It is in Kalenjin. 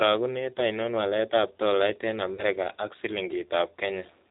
karogunet ainon waletap tolait eng' amerika ak silingitap kenya